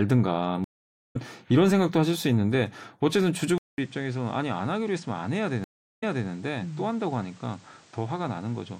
말든가 이런 생각도 하실 수 있는데 어쨌든 주주분들 입장에서는 아니 안 하기로 했으면 안 해야 되는데 음. 또 한다고 하니까 더 화가 나는 거죠.